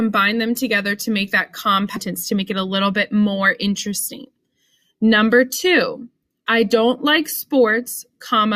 combine them together to make that compound sentence to make it a little bit more interesting. Number two, I don't like sports, comma,